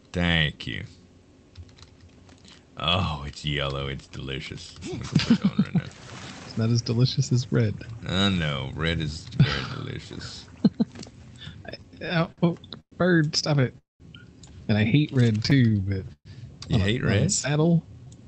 Thank you. Oh, it's yellow. It's delicious. It right it's not as delicious as red. I know. Red is very delicious. I, oh, bird, stop it. And I hate red too, but. You hate a, red? saddle?